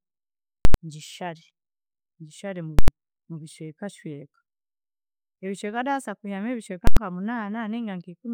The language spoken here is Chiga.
ngishaare, ngishaare mubicwekacweka, ebicweka ndabasa kwihamu ebicweka nkamunaana ninga nk'ikumi